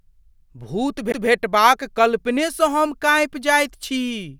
भूत भेटबाक कल्पनेसँ हम काँपि जाइत छी।